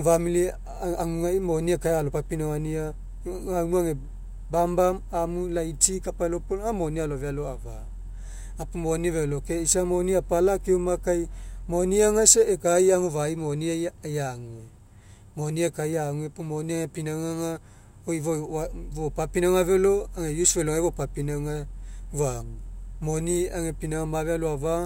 famili aguagugai moni ekae alopapinaugania gaumu ega bumbum amu laitsi kapaina lopolaga aga moni aloafia aloafa, gapuo moni felo. Ke isa apala keoma kai moni aga isa ekae ia agofa'ai moniai ia ague moni ekae ia ague puo moni ega pinauga aga oi fopapinauga felo age use felogai fopapinauga foagu moni age pinauga mafe aloafa